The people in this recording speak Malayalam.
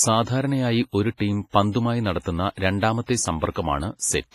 സാധാരണയായി ഒരു ടീം പന്തുമായി നടത്തുന്ന രണ്ടാമത്തെ സമ്പർക്കമാണ് സെറ്റ്.